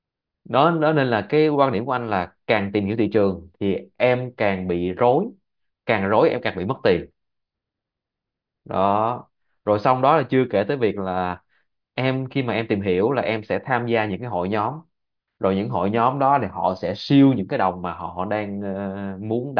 đó, đó nên là cái quan điểm của anh là càng tìm hiểu thị trường thì em càng bị rối càng rối em càng bị mất tiền đó rồi xong đó là chưa kể tới việc là em khi mà em tìm hiểu là em sẽ tham gia những cái hội nhóm rồi những hội nhóm đó thì họ sẽ siêu những cái đồng mà họ đang ờ, muốn